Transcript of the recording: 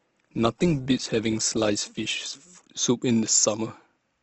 Nothing Beats having Sliced Fish Soup in The Summer